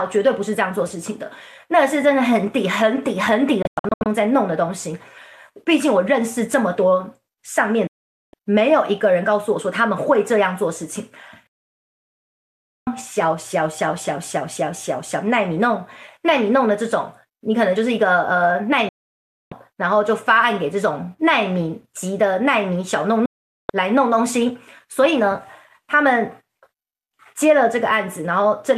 绝对不是这样做事情的，那是真的很底很底很底的小弄弄在弄的东西。毕竟我认识这么多上面没有一个人告诉我说他们会这样做事情。弄、小小小小小小小小耐米弄、耐米弄的这种，你可能就是一个呃耐然后就发案给这种耐米级的耐米小弄来弄东西。所以呢，他们接了这个案子，然后这